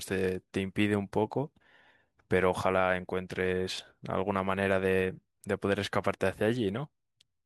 te, te impide un poco, pero ojalá encuentres alguna manera de, de poder escaparte hacia allí, ¿no?